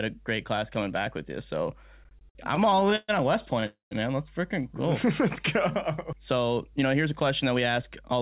a great class coming back with you. So I'm all in on West Point, man. Let's freaking go. Let's go. So, you know, here's a question that we ask all